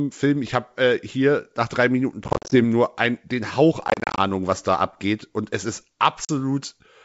Film. Ich habe äh, hier nach drei Minuten trotzdem nur ein, den Hauch einer Ahnung, was da abgeht. Und es ist absolut,